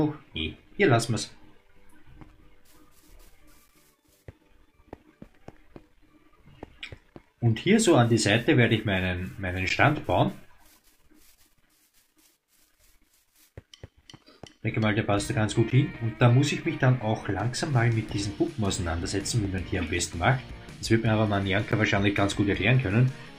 noch? Nee, hier lassen wir es. Und hier so an die Seite werde ich meinen, meinen Stand bauen. Ich denke mal, der passt da ganz gut hin. Und da muss ich mich dann auch langsam mal mit diesen Puppen auseinandersetzen, wie man die am besten macht. Das wird mir aber Manjanka wahrscheinlich ganz gut erklären können.